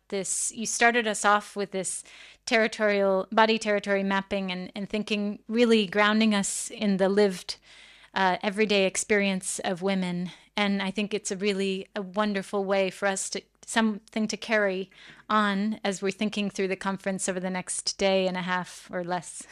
this. You started us off with this territorial body territory mapping and and thinking really grounding us in the lived. Uh, everyday experience of women and I think it's a really a wonderful way for us to something to carry on as we're thinking through the conference over the next day and a half or less.